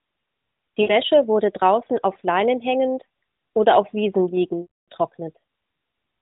Die Wäsche wurde draußen auf Leinen hängend oder auf Wiesen liegend getrocknet.